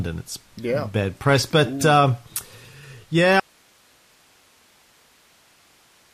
It's yeah. bad press, but um, yeah,